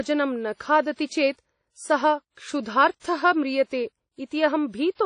भोजनं न खादति चेत् सः क्षुधार्तः म्रियते इति अहं भीतोस्ति।